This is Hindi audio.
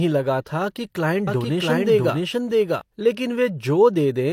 लगा था कि क्लाइंट डोनेशन देगा, लेकिन वे जो दे दें,